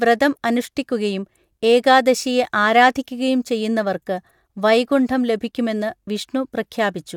വ്രതം അനുഷ്ഠിക്കുകയും ഏകാദശിയെ ആരാധിക്കുകയും ചെയ്യുന്നവർക്ക് വൈകുണ്ഠം ലഭിക്കുമെന്ന് വിഷ്ണു പ്രഖ്യാപിച്ചു.